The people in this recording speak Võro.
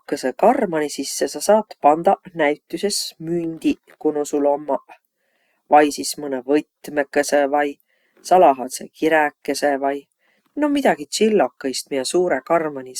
karmani sisse sa saat pandaq näütüses mündiq, ku nu sul ommaq. Vai sis mõnõ võtmõkõsõ vai salahadsõ kiräkese vai. No midägiq tsillokõist, miä suurõ karmani